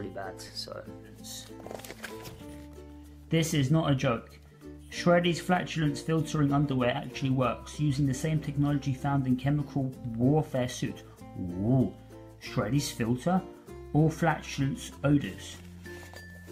really bad. So this is not a joke. Shreddies flatulence filtering underwear actually works using the same technology found in chemical warfare suit. Ooh, Shreddies filter all flatulence odors.